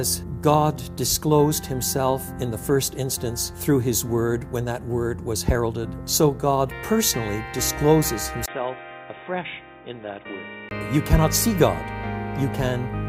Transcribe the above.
as God disclosed himself in the first instance through his word when that word was heralded, so God personally discloses himself afresh in that word. You cannot see God, you can